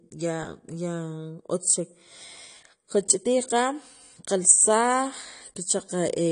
ya ya otz chek qach'itij qaj qalsaj kicha ke